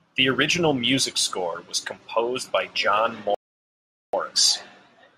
The original music score was composed by John Morris.